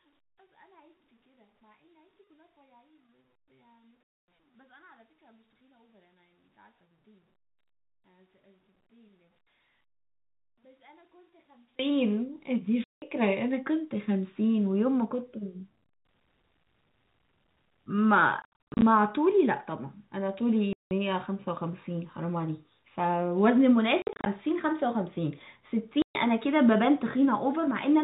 بس انا عيلتي كده مع ان عيلتي كلها رفيعين بس يعني تمام بس انا على فكره مش تخينه اوفر انا يعني انت عارفه 60 انا س- ستين بس انا كنت خمسين دي الفكرة انا كنت خمسين ويوم ما كنت مع مع طولي لا طبعا انا طولي مية خمسة وخمسين حرام عليكي فوزن مناسب خمسين خمسة وخمسين ستين انا كده ببان تخينة اوفر مع ان انا